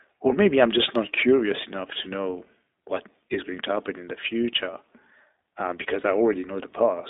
or maybe I'm just not curious enough to know what is going to happen in the future, uh, because I already know the past,